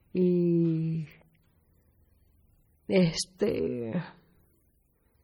y estee